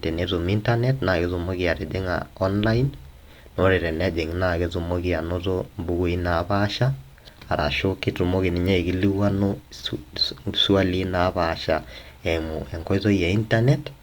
tenetum internet naa ketumoki atijinga online naa ore tenejing' naa ketumoki anoto mbukui napaasha, arashu ketumoki ninye aikilikuanu isuali napaasha eimu enkoitoi e